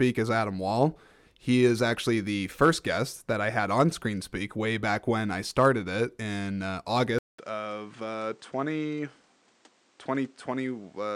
is Adam Wall. He is actually the first guest that I had on Screen Speak way back when I started it in uh, August of uh, 20, 2020. Uh,